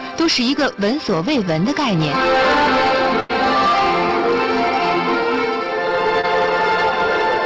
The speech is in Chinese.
都是一个闻所未闻的概念。